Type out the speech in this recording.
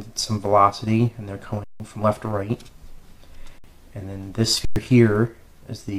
some velocity, and they're going from left to right. And then this sphere here is the